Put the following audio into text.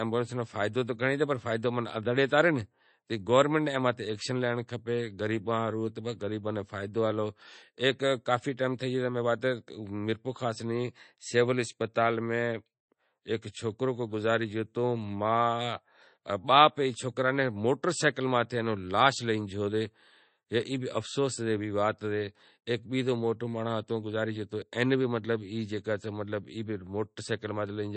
نو فائدو زڑے تاں رے گورمینٹ نیں غریباں ہاروں ایکشن لینڑ کھپے ۔ کافی ٹیم تھئی گیو میرپورخاص ماں ہیک سوکرو گزاری گیو تو باپ وسارو اوئے نیں موٹر سینکل ماتھے لاش لئی گیو تو ای افسوس نیں وات سے تو